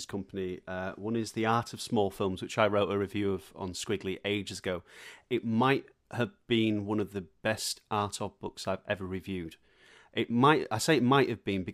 company. Uh, one is The Art of Small Films, which I wrote a review of on Squiggly ages ago. It might have been one of the best art of books I've ever reviewed. It might, I say it might have been